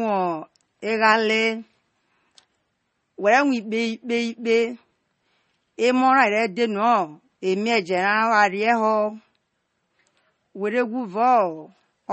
wo̱ egna̱le ve enikpe̱ ikpe emo ra are̱ dhe̱ enu eme̱je̱ ra a warie ho whe re